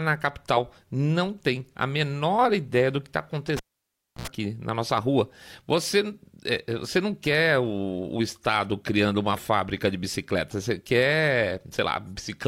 na capital não tem a menor ideia do que está acontecendo aqui na nossa rua. Você, é, é, você não quer o, o, Estado criando uma fábrica de bicicletas, você quer, sei lá, bicicletas